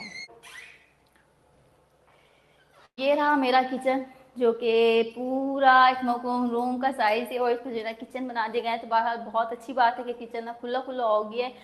हैं ये रहा मेरा किचन जो कि पूरा एक रूम का साइज़ है और इसको जो है ना किचन बना दिया गया है तो बहरहाल बहुत अच्छी बात है कि किचन ना खुला खुला हो गया है